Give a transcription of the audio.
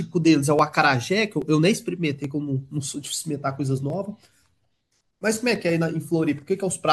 típicos deles é o acarajé, que eu, eu nem experimentei, que eu não, não sou de experimentar coisas novas. Mas como é que é aí na, em Floripa? O que, que é os